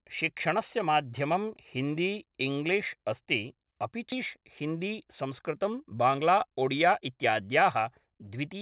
शिक्षणस्य माध्यमं हिन्दी इङ्ग्लीश् अस्ति अपि इङ्लिश् हिन्दी संस्कृतम् बाङ्ग्ला ओडिया इत्याद्याः